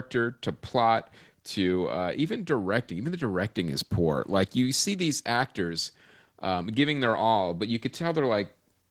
to plot to uh, even directing. Even the directing is poor. Like you see these actors um, giving their all, but you could tell they're like